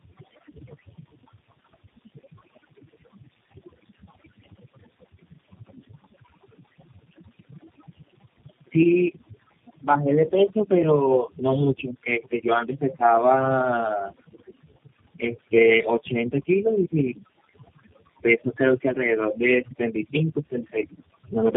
Sí, bajé de peso, pero no mucho. Este, yo antes pesaba este, 80 kilos y Peso creo que alrededor de setenta setenta y cinco, setenta y seis. No me he